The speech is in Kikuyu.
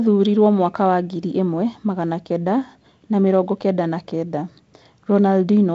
mwaka wa ngiri ĩmwe magana kenda na mĩrongo kenda na kenda, Ronaldinho